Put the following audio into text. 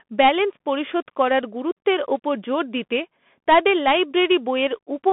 balance পরিশোধ করার গুরুত্বের ওপর জোর দিতে তাদের লাইব্রেরি বইয়ের